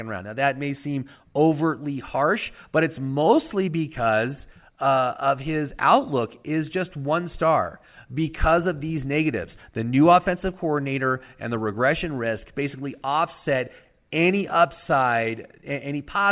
round. Now, that may seem overtly harsh, but it's mostly because uh, of his outlook is just one star because of these negatives. The new offensive coordinator and the regression risk basically offset any upside, any positives